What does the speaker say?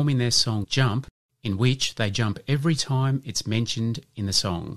their song Jump, in which they jump every time it's mentioned in the song.